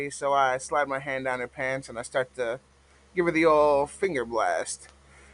so I slide my hand down her pants, and I start to give her the old finger blast.